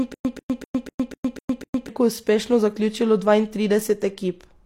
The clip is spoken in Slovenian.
dirko uspešno zaključilo dvaintrideset ekip.